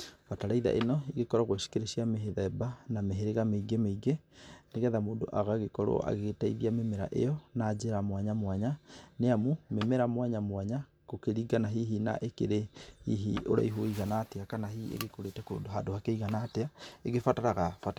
Bataraitha ĩno ĩgĩkoragwo cikĩrĩ cia mĩthemba na mĩhĩrĩga mĩingĩ mĩingĩ nĩgetha mũndũ agagĩkorwo agĩgĩteithia mĩmera ĩyo na njĩra mwanyamwanya, nĩ amu mĩmera mwanya mwanya gũkĩringana hihi na ĩkĩrĩ na hihi ũraihu wĩigana atĩa kana hihi ĩgĩkũrĩte kũndũ handũ hakĩigana atĩa, ĩgĩbataraga